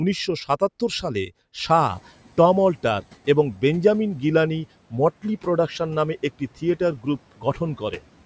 উনিশশো সাতাত্তর সালে শাহ, টম অল্টার এবং বেঞ্জামিন গিলানি মটলি প্রোডাকশন নামে একটি থিয়েটার গ্রুপ গঠন করেন।